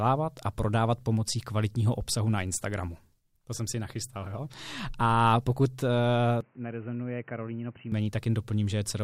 vzdělávat a prodávat pomocí kvalitního obsahu na Instagramu to jsem si nachystal. Jo? A pokud uh, nerezonuje Karolínino příjmení, tak jen doplním, že je dcerou